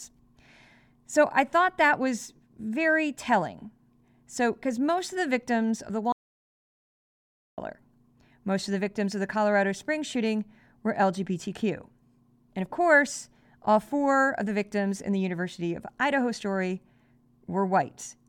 So I thought that was very telling. So, because most of the victims of the Walmart color, most of the victims of the Colorado Springs shooting were LGBTQ. And of course, all four of the victims in the University of Idaho story were white